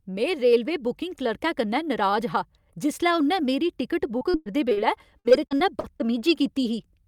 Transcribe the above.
में railway booking क्लर्कै कन्नै नराज हा जिसलै उ'न्नै मेरी टिकट बुक करदे बेल्लै मेरे कन्नै बदतमीजी कीती ही।